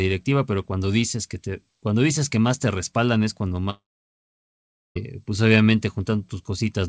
directiva, pero cuando dices que te, cuando dices que más te respaldan es cuando más eh, pues obviamente juntando tus cositas,